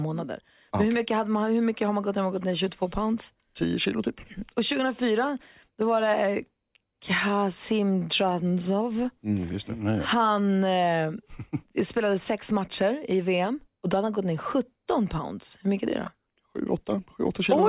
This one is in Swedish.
månader. Men hur, mycket hade man, hur mycket har man gått ner? Man har gått ner 22 pounds? 10 kilo typ. Och 2004 då var det eh, Kasim Dranzov. Mm, han eh, spelade sex matcher i VM och då hade han gått ner 17 pounds. Hur mycket är det då? 7-8 kilo.